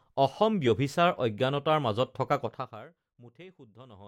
অসম ব্যাভিচাৰ অ়জ্ঞানতাৰ মাজত থকা কথাষাৰ মুঠেই শুদ্ধ নহয়